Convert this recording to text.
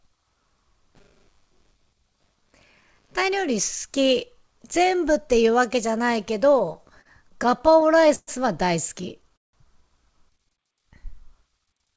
タイ料理好き。全部っていうわけじゃないけど、ガパオライスは大好き。